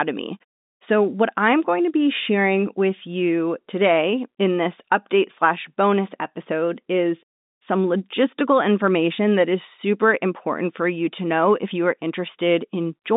Academy. So, what I'm going to be sharing with you today in this update slash bonus episode is some logistical information that is super important for you to know if you are interested in